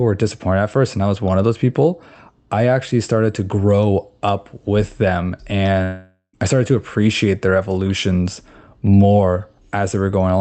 were disappointed at first, and I was one of those people, I actually started to grow up with them and I started to appreciate their evolutions more as they were going